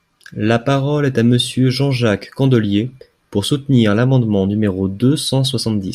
La parole est à Monsieur Jean-Jacques Candelier, pour soutenir l’amendement numéro deux cent soixante-dix.